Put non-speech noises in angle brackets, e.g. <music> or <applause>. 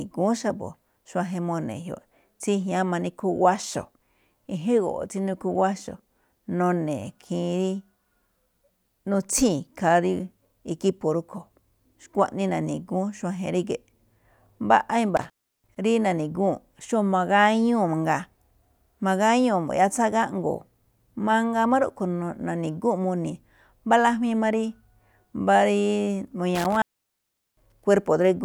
na̱ni̱gu̱ún xa̱bo̱ xuajen mone̱ jyoꞌ, tsí jñáma níkhú wáxo̱, ijíngo̱ꞌo̱ tsí níkú wáxo̱, none̱ khiin rí <noise> nutsíi̱n khaa dí equipo rúꞌkho̱. Xkuaꞌnii na̱ni̱gu̱ún xuajen ríge̱ꞌ. Mbaꞌa i̱mba̱ rí na̱ni̱gúu̱nꞌ, xóo magáñúu̱ mangaa, magáñúu̱ mbu̱ꞌyáá tsáa gáꞌngo̱o̱, mangaa má rúꞌkho̱ no- na̱ni̱gúu̱n muni̱i̱, mbá lájwíin má rí, <noise> mbá ríí, <hesitation> mu̱ña̱wáa̱n cuerpo drégúu̱n